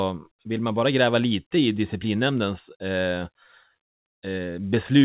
vill man bara gräva lite i disciplinnämndens eh, eh, beslut